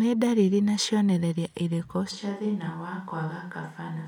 Nĩ ndariri na cionereria irĩkũ cia thĩna wa kwaga kopa, na